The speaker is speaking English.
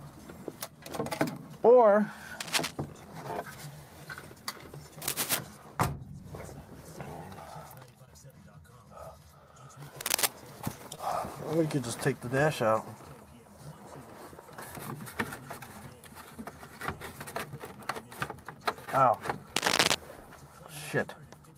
or we could just take the dash out. Ow. Shit.